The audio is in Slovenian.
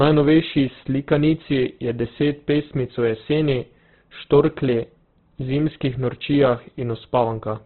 najnovejši slikanici je deset pesmic o jeseni, štorklji, zimskih norčijah in uspavanka.